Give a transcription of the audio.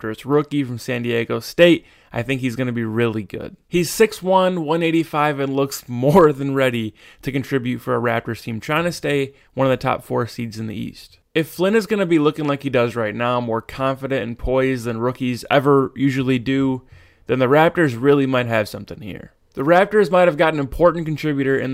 rookie from San Diego State. I think he's going to be really good. He's 6'1, 185, and looks more than ready to contribute for a Raptors team trying to stay one of the top four seeds in the East. If Flynn is going to be looking like he does right now, more confident and poised than rookies ever usually do, then the Raptors really might have something here. The Raptors might have got an important contributor in